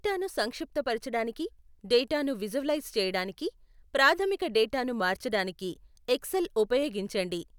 డేటాను సంక్షిప్తపరచడానికి, డేటాను విజువలైజ్ చేయడానికి, ప్రాథమిక డేటాను మార్చడానికి ఎక్సెల్ ఉపయోగించండి.